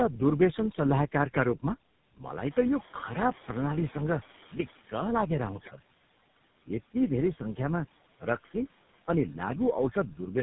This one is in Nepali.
दुर्व्यसन सल्लाहकारका रूपमा मलाई त यो खराब प्रणालीसँग दिक्क लागेर आउँछ। यति धेरै सङ्ख्यामा रक्सी अनि लागुऔषध